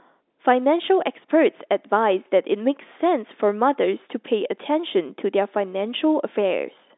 financial experts advise that it makes sense for mothers to pay attention to their financial affairs